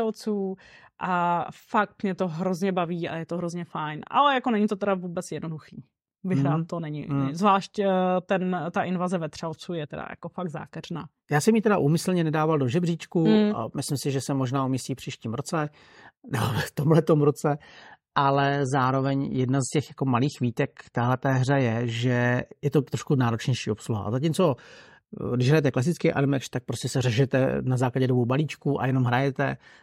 vetřelců a fakt mě to hrozně baví a je to hrozně fajn. Ale jako není to teda vůbec jednoduchý. Vyhrát mhm. mm. to není. Mm. Zvlášť ten, ta invaze vetřelců je teda jako fakt zákeřná. Já jsem ji teda úmyslně nedával do žebříčku, mm. a myslím si, že se možná umístí příštím roce, nebo v tomhletom roce, ale zároveň jedna z těch jako malých výtek téhle hře je, že je to trošku náročnější obsluha. zatímco eh, když hrajete klasický animeč, tak prostě se řežete na základě dvou balíčků a jenom hrajete.